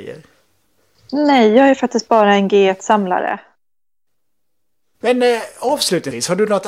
Nej, jag är faktiskt bara en G1-samlare. Men eh, avslutningsvis, har du något